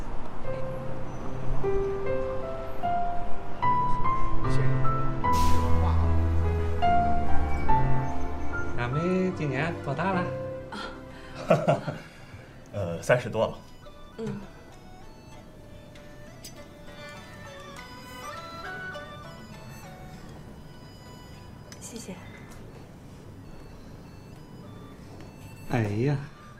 三十多了，嗯，谢谢。哎呀，